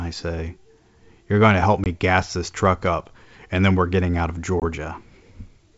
I say. You're going to help me gas this truck up, and then we're getting out of Georgia.